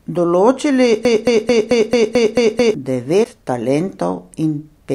Določili devet talentov in